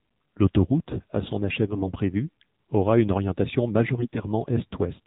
L'autoroute, à son achèvement prévu, aura une orientation majoritairement Est-Ouest.